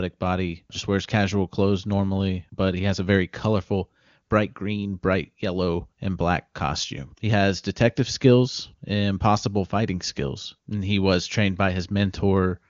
body, just wears casual clothes normally, but he has a very colorful bright green, bright yellow, and black costume. He has detective skills and possible fighting skills. And he was trained by his mentor,